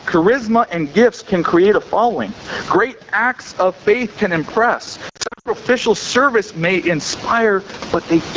Charisma and gifts can create a following. Great acts of faith can impress. Sacrificial service may inspire, but they